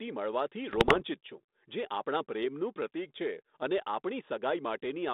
મળવાથી રોમાંચિત છું જે આપણા પ્રેમનું પ્રતીક છે અને આપણી સગાઈ માટેની